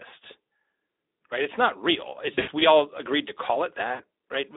right? It's not real. It's just we all agreed to call it that, right?